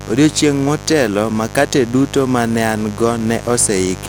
Odiechieng� motelo, makate duto ma ne an-go ne oseiki